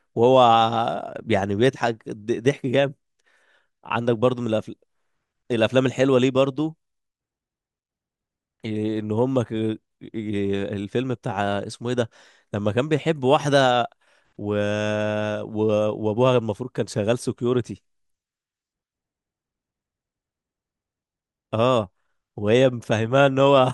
وهو ع- يعني بيضحك ض- ضحك جامد عندك برضو من الأفل... الأفلام الحلوة ليه برضو إيه، إن هم ك... إيه، الفيلم بتاع اسمه إيه ده لما كان بيحب واحدة و... و... وأبوها المفروض كان شغال سكيورتي اه وهي مفهماه إن هو